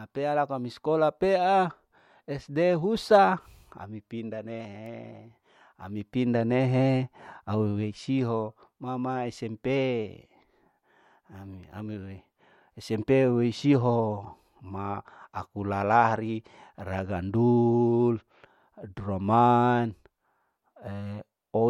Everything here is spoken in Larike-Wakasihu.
Akea laka mi skola pea sd husa ami pinda nehe ami, pinda nehe au esiho mama smp ami amire smp wei siho ma aku lalahari rarandul, abdurohman,